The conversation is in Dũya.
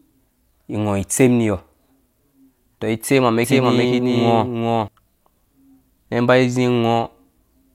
kgɔ̃itsem ha mɛn ki ni hgɔ mɛn ba zi hgɔ